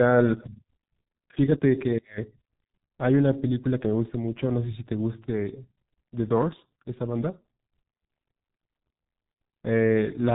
Fíjate que hay una película que me gusta mucho, no sé si te guste The Doors, esa banda. Eh,